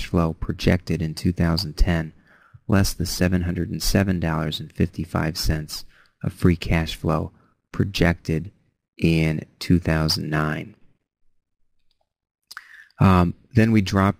flow projected in 2010, less the $707.55 of free cash flow projected in 2009. Um, then we drop